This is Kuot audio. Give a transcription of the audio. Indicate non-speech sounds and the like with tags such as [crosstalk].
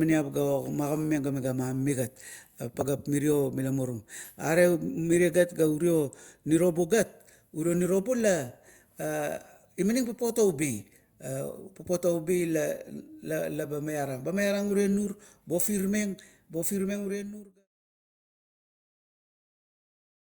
inamamiap gat magima meng ga megama migat, pageap mirio mila muru. Are mire gat, urio nirobu gat, uro nirobu la a imaning papot oubi, apopot oubi la, bamaiarang, bamaiarang ure nus ba ofirmeng, ba ofirmeng ure ur ga [hesitation] maialang